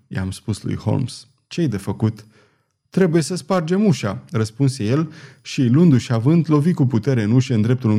i-am spus lui Holmes. Ce-i de făcut? Trebuie să spargem ușa, răspunse el și, luându-și avânt, lovi cu putere în ușă în dreptul